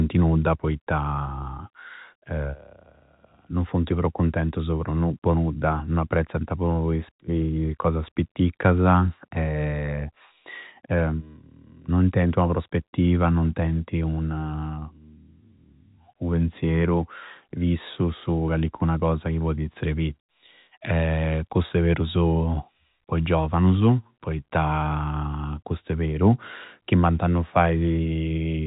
teinti nudda poitta non funti pru contenutsu pro nu. Po nudda. No apprezzanta poi. I cosasa pitticcasa e non teinti ua prospettiva, no teinti un, u pensieru fissu su callincuna cosa chi poidi zrebì. Cussu è berusu po i giovanusu, poitta custa è beru. Chimbanta annu faidi